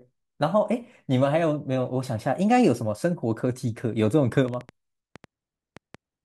然后哎，诶你们还有没有？我想一下，应该有什么生活科技课？有这种课吗？